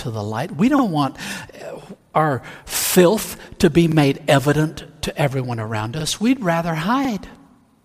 to the light. We don't want uh, our filth to be made evident to everyone around us. We'd rather hide.